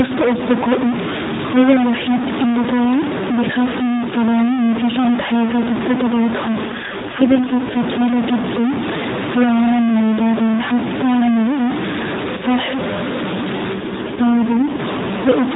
اصدقائه-هو الوحيد الي طلع بيخاف من الظلام ودي كانت حاجه ضد طبيعتم-فضل فتره طويله جدا بيعاني من الموضع دا-لحد لما لقي صاحب ساعدو وقف